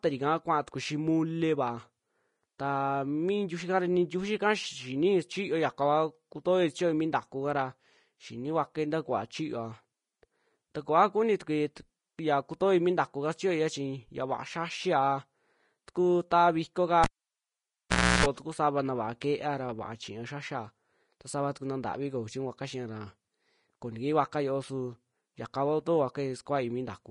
satarika kuaa tuku xii molea, taa mi ntiuxi ka, ra nii ntiuxi ka xiini sichiyoi, yaka kua kutooi sichiyoi ntakuu kaara xini kuakuai ntaa kuvaa chiyoaa, ta koaa kunitukui ya kutoi mi ntakuka xichiyoia chi ya vaa xiaxiaa, tukuu taa vikoo kaara ta ku savana vaa keeara vaa chiña xiaxia ta sava'a tuku nantavi koo kuchiñu kuakua xiia ra, koo ntakii kuakua xiuoo su yaka kuoo kuto'o kuakuai kakuai mi ntakuu